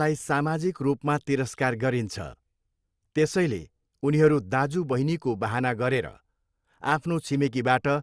सामाजिक रूपमा तिरस्कार गरिन्छ, त्यसैले उनीहरू दाजु बहिनीको बहाना गरेर आफ्नो छिमेकीबाट